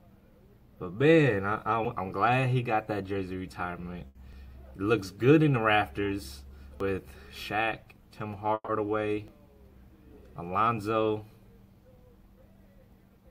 But man, I, I, am glad he got that jersey retirement. It looks good in the rafters with Shaq, Tim Hardaway, Alonzo.